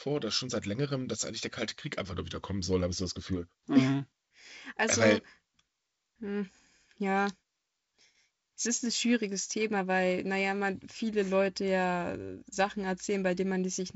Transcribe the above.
vor, dass schon seit längerem, dass eigentlich der Kalte Krieg einfach nur wieder kommen soll, habe ich so das Gefühl. Mhm. Also, weil, hm, ja. Es ist ein schwieriges Thema, weil, naja, man viele Leute ja Sachen erzählen, bei denen man sich